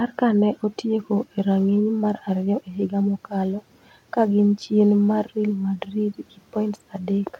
Barca ne otieko e rang'iny mar ariyo e higa mokalo, ka gin chien mar Real Madrid gi points adek.